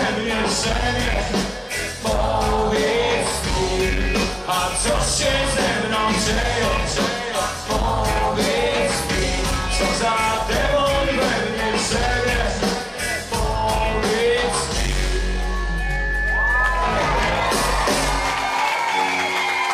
A co się ze mną dzieje? Powiedz mi, co za demon we mnie drzemie Powiedz mi